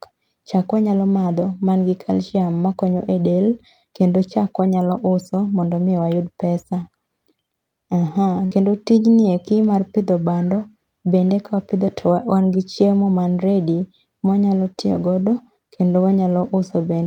Chak wanyalo madho man gi calcium makonyo e del kendo chak wanyalo uso mondo mi wayud pesa. Kendo tijni eki mar pidho bando bende kawapidho to wan gi chiemo man ready ma wanyalo tiyo godo kendo wanyalo uso bende